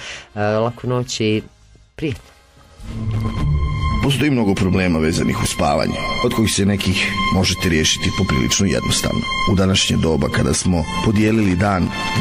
E, laku noć i prijetno. Postoji mnogo problema vezanih u spavanje, od kojih se nekih možete riješiti poprilično jednostavno. U današnje doba kada smo podijelili dan